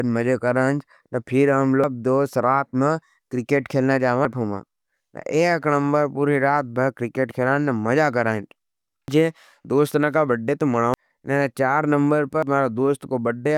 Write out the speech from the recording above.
सब दोस्ट रात में क्रिकेट खेलना जाओँ तरफ हूँआ। न एक नमबर पुरी रात भी क्रिकेट खेलाँ न मजा कराइंट। छे दोस्ट न कहा बडडे तो मनाओनु न न चार नमबर पर मारे दोस्ट को बडडे